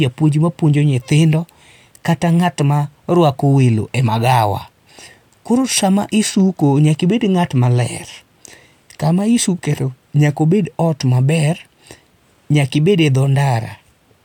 japuonj mapuonjo nyithindo kata ng'at ma rwako welo e magawa. Koro sama isuko nyaka ibed ng'at maler. Kama isuke to nyaka obed ot maber, nyaka ibed edho ndara,